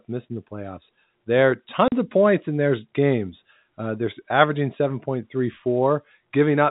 missing the playoffs. There are tons of points in their games. Uh, they're averaging 7.34, giving up